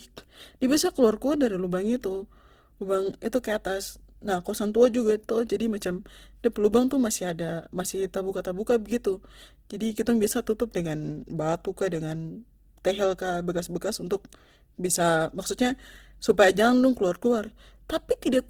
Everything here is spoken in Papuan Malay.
de biasa keluar keluar dari lubang itu lubang itu ke atas nah kosong dua juga to jadi macam de pu lubang tu masih ada masih tabuka tabuka begitu jadi kitong biasa tutup dengan batu kah dengan tehel kah bekas bekas untuk bisa maksudnya supaya jang dong kluar kluar tapi tidak